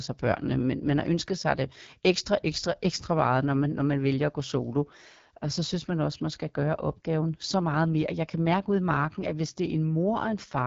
sig børnene, men man har ønsket sig det ekstra, ekstra, ekstra meget, når man, når man vælger at gå solo. Og så synes man også, man skal gøre opgaven så meget mere. Jeg kan mærke ud i marken, at hvis det er en mor og en far,